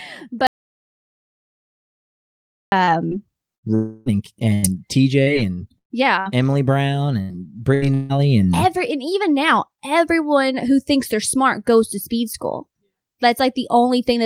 but um, and and TJ and yeah, Emily Brown and Brittany Nally and every and even now everyone who thinks they're smart goes to speed school. That's like the only thing that